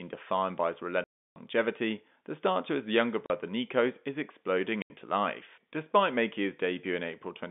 defined by his relentless longevity, the start to his younger brother Nico's is exploding into life. Despite making his debut in April